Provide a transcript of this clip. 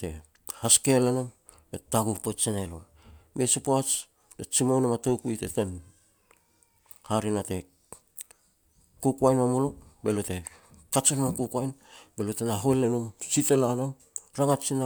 te ha skel e nom, bet taguh poij se ne lo. Mes u poaj le jimou nom a toukui te ten hare na te, kokoen ua mu lo, be lo te kaj e nom a kokoen, be lo tena hahual ne nom. Si te la nam rangat sil na